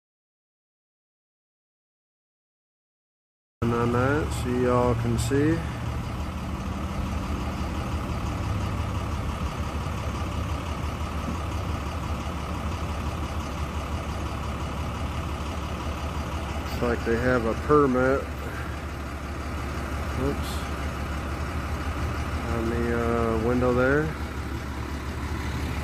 in on that so y'all can see. Looks like they have a permit. Oops. On the uh, window there.